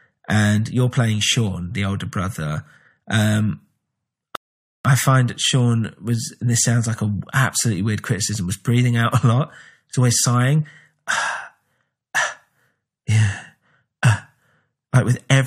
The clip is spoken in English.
and you're playing Sean, the older brother. Um, I find that Sean was, and this sounds like an absolutely weird criticism, was breathing out a lot. It's always sighing. yeah. Like with every